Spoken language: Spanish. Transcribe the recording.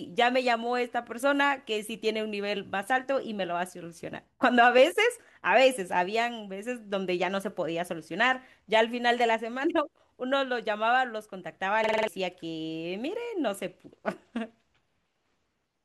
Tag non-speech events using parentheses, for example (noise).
ya me llamó esta persona que sí tiene un nivel más alto y me lo va a solucionar. Cuando a veces, a veces, habían veces donde ya no se podía solucionar, ya al final de la semana (laughs) uno los llamaba, los contactaba, decía que, mire, no se pudo.